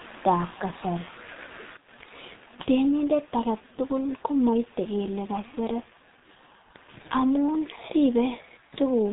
kasari Temindet age tugul komoite kele kaseret amun ribe